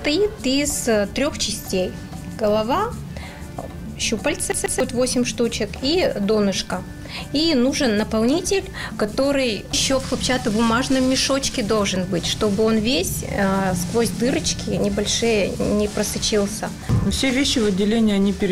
состоит из трех частей. Голова, щупальца, будет 8 штучек, и донышко. И нужен наполнитель, который еще в хлопчатобумажном мешочке должен быть, чтобы он весь э, сквозь дырочки небольшие не просочился. Ну, все вещи в отделении, они